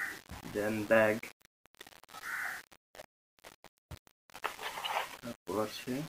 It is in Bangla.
দেন ব্যাগ তারপর আছে